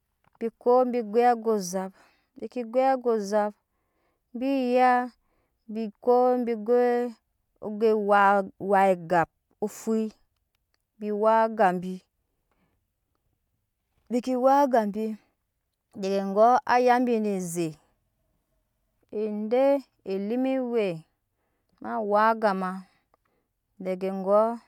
biko bi goi aga ozop bike goi aga ozap bi bege gɔɔ aya bi neze ede elim wewe ma walk aga ma de gɔɔ